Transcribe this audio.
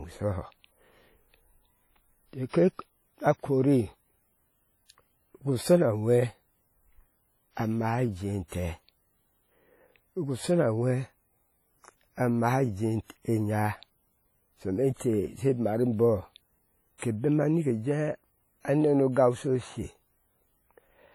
shɔhɔ teke a kori ke shɔna ŋwe keleteh she mari bɔɔ ke bɛma nike jen aneni ogau shu sshe